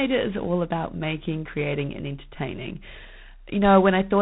It is all about making, creating, and entertaining you know, when I thought